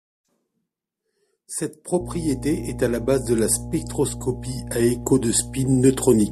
Cette propriété est à la base de la spectroscopie à écho de spin neutronique.